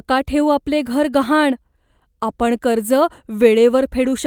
नका ठेवू आपले घर गहाण. आपण कर्ज वेळेवर फेडू